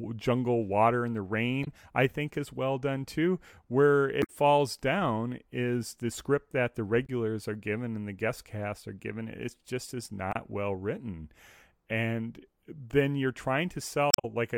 jungle water and the rain, I think, is well done too. Where it falls down is the script that the regulars are given and the guest cast are given. It just is not well written, and then you're trying to sell, like I